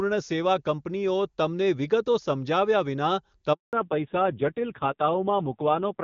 પૂર્ણ સેવા કંપનીઓ તમને વિગતો સમજાવ્યા વિના તમારા પૈસા જટિલ ખાતાઓમાં મૂકવાનો